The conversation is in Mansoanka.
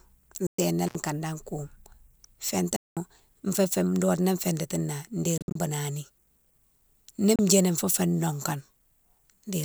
séna ikane dane koume, fintéma fou fé dodna fintati né dérine banani, ni djini fou fé nogane déri